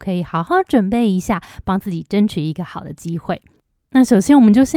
可以好好准备一下，帮自己争取一个好的机会。那首先，我们就先